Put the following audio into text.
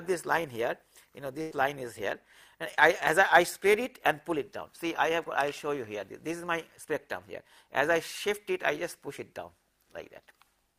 this line here you know this line is here and I as I, I spread it and pull it down see I have I show you here this is my spectrum here as I shift it I just push it down like that